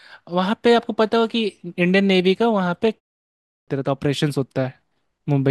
वहां पे आपको पता हो कि इंडियन नेवी का वहां पे होते रहता है ऑपरेशंस होता है मुंबई